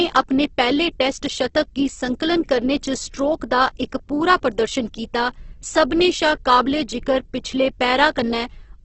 अपने पैह्‌‌‌ले टेस्ट शतक गी संकलन करने च स्ट्रोक दा इक पूरा प्रदर्शन कीता, सभनें शा काबले जिकर पिछले पैरा कन्नै